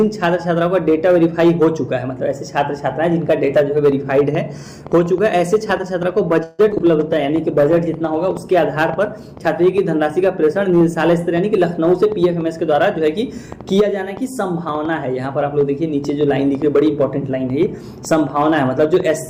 जिन छात्र छात्राओं का डेटा वेरीफाई हो चुका है मतलब ऐसे छात्र छात्राएं जिनका डेटा जो है वेरीफाइड है हो चुका है ऐसे छात्र छात्रा को बजट उपलब्धता यानी कि बजट जितना होगा उसके आधार पर छात्र की धनराशि का प्रेषण निदेशालय स्तर यानी कि लखनऊ से पी के द्वारा जो है कि किया जाने की संभावना है यहाँ पर आप लोग देखिए नीचे जो लाइन लिखी है बड़ी इंपॉर्टेंट लाइन है ये संभावना है मतलब जो एस